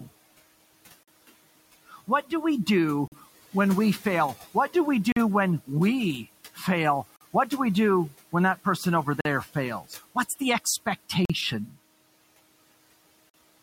What do we do when we fail? What do we do when we fail? What do we do when that person over there fails? What's the expectation?